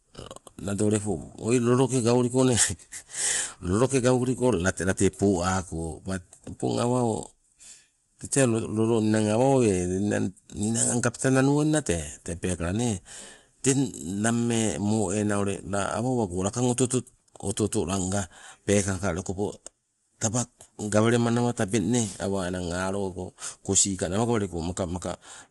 Nado lepo oi loloke gauliko nee, loloke gauliko late po ako, bat opong awa tete lolo ninang awa oweai ninang asing ang kapta nanungna tee peekala nee, teng nammee, mo- ena ule la ule awa owago lakang oto oto, oto oto langa peekala okopo taba gawelemanawa tabeng awa enang alo go awa kosi ka nawa gaweleka make